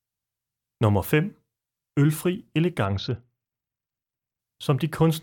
Nummer 5. Ølfri elegance. Som de